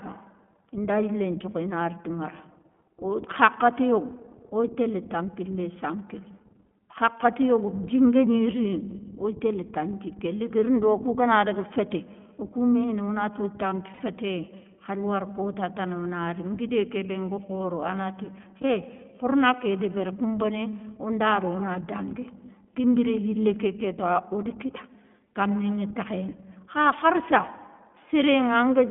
sokhono inda yilé nthiokho i na riti mara, wo hakhati yogo oyi télé tanpilé sankilo, hakhati yogo dji ngagni rini oyi télé tandjiké, léguérindé wokou gana daga fété. Wo kou ménou wonato tanpi fétéyé, khada wara kota tana wonari nguidé kébé ga khoro a nati, hé khorna ké débéri khounbané, onda ri wona danguéyi kenbiré yilé ké kéta, woda kitta kaméŋa tékhéné kha harissa, séréŋa anga